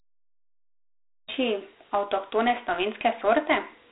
reči avtohtone slovenske sorte?